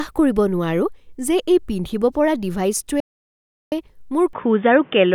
কৰিব নোৱাৰো যে এই পিন্ধিব পৰা ডিভাইছটোৱে মোৰ খোজ আৰু কেলৰি কম হোৱাটো